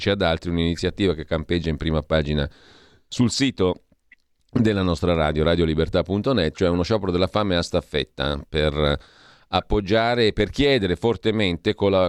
e ad altri un'iniziativa che campeggia in prima pagina sul sito della nostra radio, radiolibertà.net, cioè uno sciopero della fame a staffetta per appoggiare e per chiedere fortemente la,